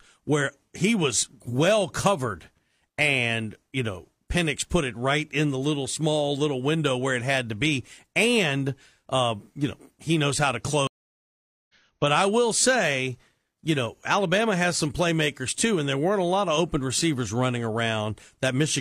where he was well covered, and you know Penix put it right in the little small little window where it had to be, and uh, you know he knows how to close But I will say, you know, Alabama has some playmakers too, and there weren't a lot of open receivers running around. That Michigan